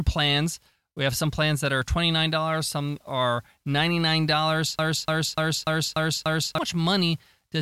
plans. We have some plans that are $29, some are $99. much money